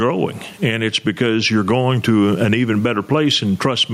growing and it's because you're going to an even better place. And trust me,